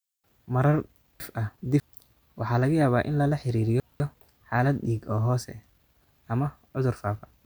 Marar dhif ah, waxaa laga yaabaa in lala xiriiriyo xaalad dhiig oo hoose ama cudur faafa.